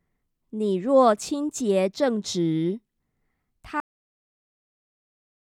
你若清洁正直，他